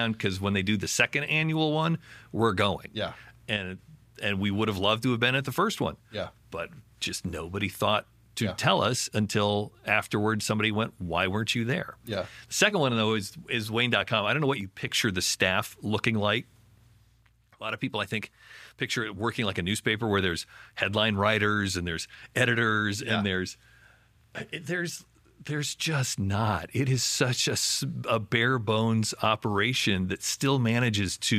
down because when they do the second annual one, we're going. Yeah. And and we would have loved to have been at the first one. Yeah. But just nobody thought to yeah. tell us until afterwards somebody went, Why weren't you there? Yeah. The second one though is is WANE.com. I don't know what you picture the staff looking like. A lot of people I think picture it working like a newspaper where there's headline writers and there's editors yeah. and there's there's there's just not. It is such a, a bare bones operation that still manages to,